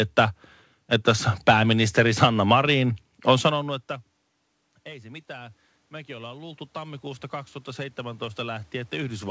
että, että pääministeri Sanna Marin on sanonut, että ei se mitään. Mekin ollaan luultu tammikuusta 2017 lähtien, että Yhdysvallat